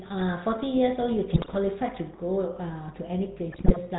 uh forty years old you can qualified to go uh to any places